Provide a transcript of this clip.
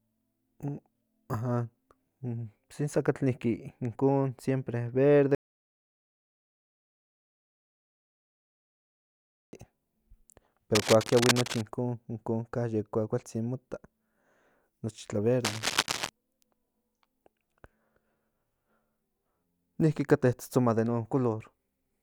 in zacatl incon siempre verde pero kuak kiahui inkon nochi ka yek kuakualtzin mota nochi tla verde niki ka totsoma de non color